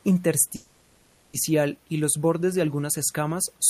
intersticial y los bordes de algunas escamas